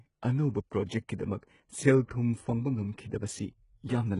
ꯑꯅꯧꯕ ꯄ꯭ꯔꯣꯖꯦꯛꯀꯤꯗꯃꯛ ꯁꯦꯜ-ꯊꯨꯝ ꯐꯪꯕ ꯉꯝꯈꯤꯗꯕꯁꯤ ꯌꯥꯝꯅ